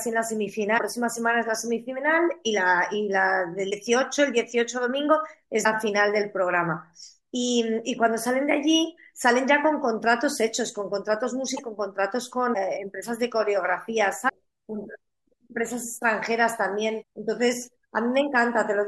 en la semifinal, próxima semana es la semifinal y la, y la del dieciocho el 18 domingo es la final del programa. Y, y cuando salen de allí, salen ya con contratos hechos, con contratos musicales con contratos con eh, empresas de coreografía, ¿sabes? empresas extranjeras también. Entonces, a mí me encanta, te lo